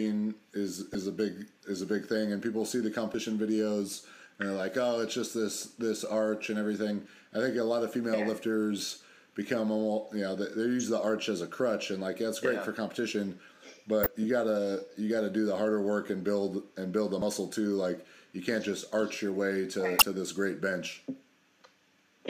benching is is a big is a big thing, and people see the competition videos and they're like, oh, it's just this this arch and everything. I think a lot of female yeah. lifters become you know they, they, use the arch as a crutch, and like that's yeah, great yeah. for competition, but you gotta you gotta do the harder work and build and build the muscle too. Like you can't just arch your way to right. to this great bench.